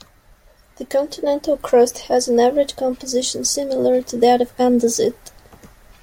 The continental crust has an average composition similar to that of andesite.